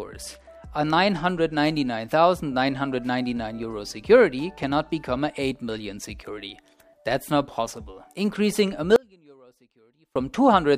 course a 999,999 euro security cannot become a 8 million security. That's not possible. Increasing a million from 200,000